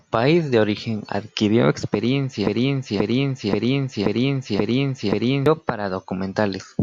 país de origen adquirió experiencia escribió para documentales.